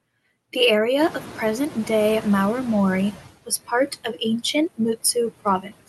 The area of present-day Marumori was part of ancient Mutsu Province.